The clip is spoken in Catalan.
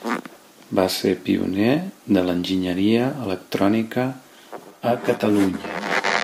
Va ser pioner de l'enginyeria electrònica a Catalunya.